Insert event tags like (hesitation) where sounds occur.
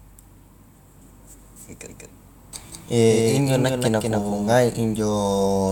(hesitation) injo nakke na ku ngai injo